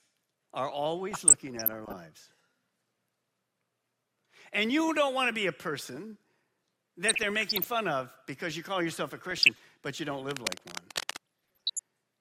are always looking at our lives. And you don't want to be a person that they're making fun of because you call yourself a Christian, but you don't live like one.